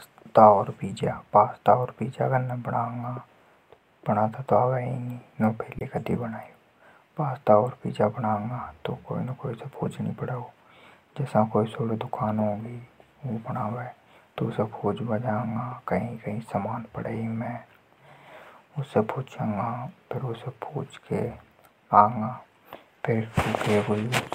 पास्ता और पिज्जा घर ने बनाता तो आवे नी। बनांगा तो कोई न कोई से पूछणी पड़ेगो। उसे पूछांगा कई कई सामान पड़े इमे।